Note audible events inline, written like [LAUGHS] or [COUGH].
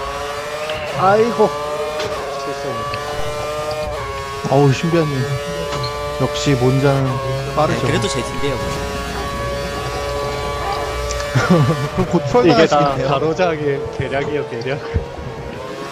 아이고 실수했네 어우 신비한님 역시 몬자는 네, 빠르죠. 그래도 제티인데요. [LAUGHS] 그럼 곧트롤당하시겠요로자기 계략이요 계략